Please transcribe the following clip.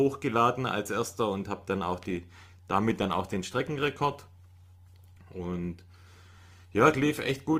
hochgeladen als erster und habe dann auch die, damit dann auch den Streckenrekord. Und ja, lief echt gut.